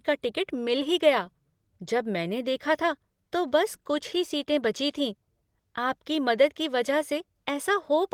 का टिकट मिल ही गया। जब मैंने देखा था, तो बस कुछ ही सीटें बची थीं। आपकी मदद की वजह से ऐसा हो